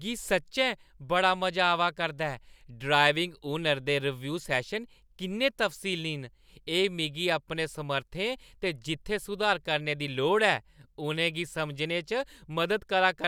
मिगी सच्चैं बड़ा मजा आवा करदा ऐ, ड्राइविंग हुनर दे रीव्यू सैशन किन्ने तफसीली न; एह् मिगी अपनी समर्थें ते जित्थै सुधार करने दी लोड़ ऐ, उ'नें गी समझने च मदद करै